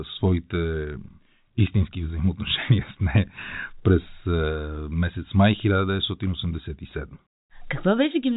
своите истински взаимоотношения с нея през а, месец май 1987. Каква беше